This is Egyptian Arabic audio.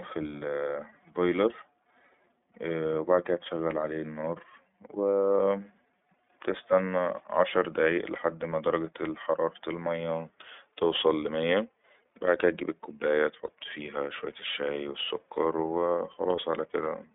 في البويلر وبعكدا تشغل عليه انار وتستنى عشر دئايئ لحد ما درجة حرارة المياه توصل لمية بعدك هتجيب الكباية هتحط فيها شوية الشاي والسكر وخلاص على كده